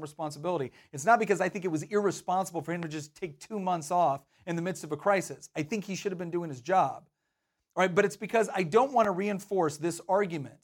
responsibility. It's not because I think it was irresponsible for him to just take two months off in the midst of a crisis. I think he should have been doing his job. All right, but it's because I don't want to reinforce this argument